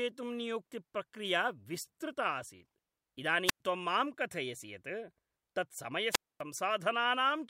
नियुक्तिप्रक्रिया विस्तृता आसीत्, इदानीं त्वं माम् कथयसि यत् तत् समयस्य संसाधनानां